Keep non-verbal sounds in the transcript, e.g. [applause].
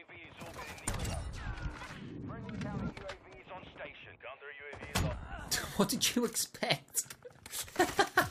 what did you expect? [laughs]